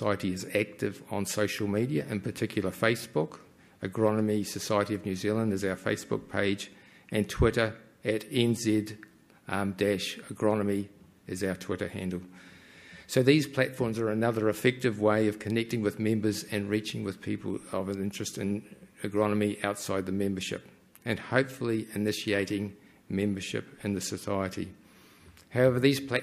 Society is active on social media, in particular Facebook. Agronomy Society of New Zealand is our Facebook page, and Twitter at NZ-agronomy um, is our Twitter handle. So these platforms are another effective way of connecting with members and reaching with people of an interest in agronomy outside the membership and hopefully initiating membership in the society. However, these